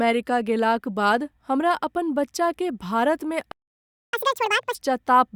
America गेलाक बाद हमरा अपन बच्चाकेँ भारतमे असगर छोड़बाक पश्चाताप